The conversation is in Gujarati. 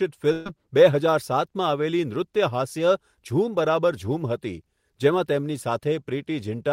ફિલ્મ બે હજાર સાતમાં આવેલી નૃત્ય હાસ્ય 'ઝૂમ બરાબર ઝૂમ' હતી, જેમાં તેમની સાથે પ્રીતિ ઝિન્ટા,